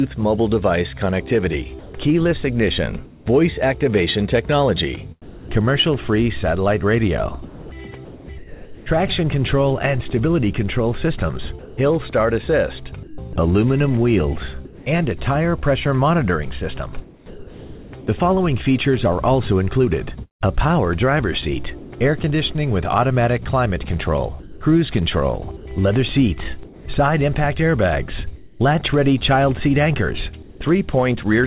mobile device connectivity, keyless ignition, voice activation technology, commercial-free satellite radio, traction control and stability control systems, hill start assist, aluminum wheels, and a tire pressure monitoring system. The following features are also included. A power driver's seat, air conditioning with automatic climate control, cruise control, leather seats, side impact airbags, latch-ready child seat anchors, three-point rear